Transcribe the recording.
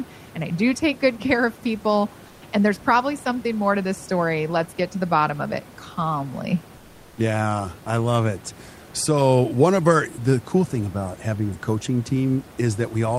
and I do take good care of people. And there's probably something more to this story. Let's get to the bottom of it calmly. Yeah, I love it. So, one of our, the cool thing about having a coaching team is that we all